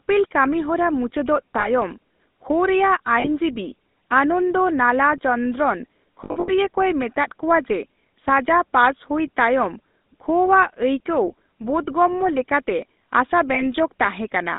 ᱟᱯᱤᱞ ᱠᱟᱹᱢᱤ ᱦᱚᱨᱟ ᱢᱩᱪᱟᱹᱫᱚᱜ ᱛᱟᱭᱚᱢ, ᱠᱷᱳ ᱨᱮᱭᱟᱜ ᱟᱭᱤᱱᱡᱤᱵᱤ ᱟᱱᱚᱱᱫᱚ ᱱᱟᱞᱟᱪᱚᱱᱫᱨᱚᱱ ᱠᱷᱚᱵᱚᱨᱤᱭᱟᱹ ᱠᱚᱭ ᱢᱮᱛᱟᱜ ᱠᱚᱣᱟ ᱡᱮ ᱥᱟᱡᱟ ᱯᱟᱥ ᱦᱩᱭ ᱛᱟᱭᱚᱢ ᱠᱷᱳ ᱟᱜ ᱟᱹᱭᱠᱟᱹᱣ ᱵᱳᱫᱷᱜᱚᱢᱢᱚ ᱞᱮᱠᱟᱛᱮ ᱟᱥᱟᱵᱮᱧᱡᱚᱠ ᱛᱟᱦᱮᱸ ᱠᱟᱱᱟ